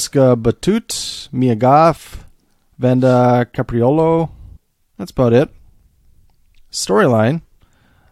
Jessica Batut, Mia Goth, Vanda Capriolo. That's about it. Storyline